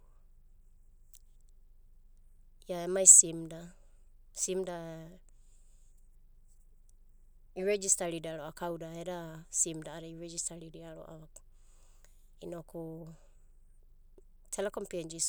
ia emai simda. Sim da iregistaridia ro'ava kauda eda sim da iregista ro'ava. Inoku telekom PNG